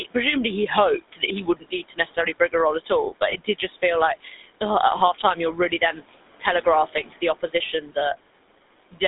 presumably he hoped that he wouldn't need to necessarily bring her on at all, but it did just feel like ugh, at halftime you're really then telegraphing to the opposition that yeah,